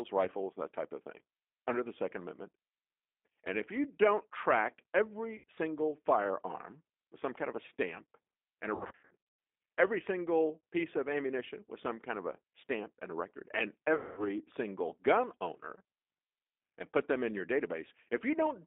rifles, that type of thing, under the Second Amendment, and if you don't track every single firearm with some kind of a stamp and a record, every single piece of ammunition with some kind of a stamp and a record, and every single gun owner, and put them in your database, if you don't